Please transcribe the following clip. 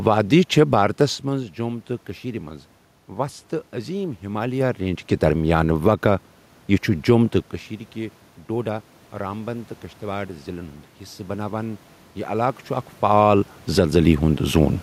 وادی چھُ بھارتس مَنٛز جۆم تہٕ کٔشیٖر مَنٛز وسط تہٕ عظیم ہِمالیَہ رینج کہِ درمیان واقع یہٕ چھُ جۆم تہٕ کٔشیٖر کہِ ڈوڈہ، رامبان تہٕ کَشٹٕوار ضِلن ہُنٛد حصہٕ بناوان یہٕ علاقہٕ چھُ اَکھ فعال زلزلے ہُنٛد زون۔